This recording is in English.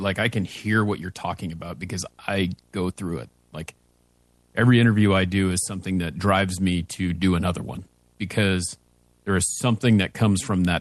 like I can hear what you're talking about because I go through it. Like every interview I do is something that drives me to do another one because there is something that comes from that